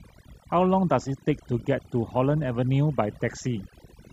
how long does it take to get to Holland Avenue by taxi